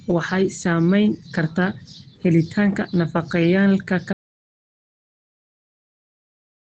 waxay saameyn kartaa helitaanka nafaqeeyayaalka